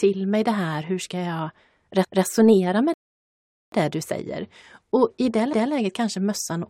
till mig det här? Hur ska jag resonera med det du säger? Och i det läget kanske mössan